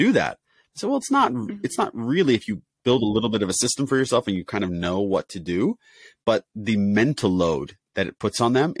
do that. So well, it's not mm-hmm. it's not really if you build a little bit of a system for yourself and you kind of know what to do, but the mental load that it puts on them